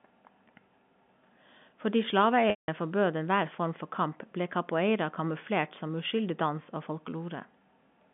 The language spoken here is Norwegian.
Fordi slaveeierne forbød enhver form for kamp, ble capoeira kamuflert som uskyldig dans og folklore.